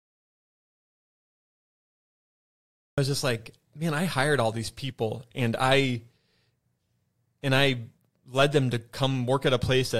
was just like, "Man, I hired all these people, and I and I led them to come work at a place